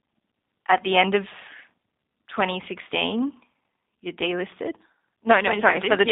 At the end of 2016, you're delisted. No, no, sorry. For the yeah.